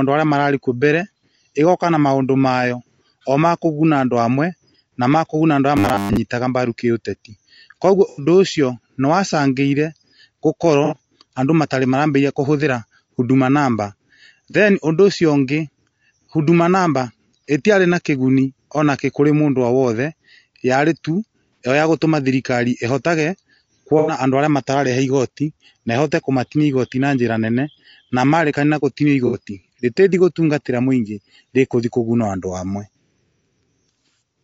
arĩa mararĩ kuo mbere, ĩgoka na maũndũ mayo, o ma kũguna andũ amwe, na ma mũgũnda andũ arĩa maramanyitaga mbaru kĩ-uteti. Koguo ũndũ ũcio, nĩwa angĩire gukorwo andũ matarĩ maraambĩrĩria kũhũthira huduma namba. Then ũndũ ũcio ũngĩ, huduma namba ĩtiarĩ na kĩguni ona kĩ kũrĩ mũndũ o wothe, yarĩ tu o yagũtũma thirikari ĩhotage kuona o andũ arĩa matararĩha igoti, na ĩhote kumatinagia igoti na njĩra nene, na marĩkania na kũmatinia igoti, rĩtithiĩ gũtungatĩra mũingĩ, rĩkuthi kũguna o andũ amwe.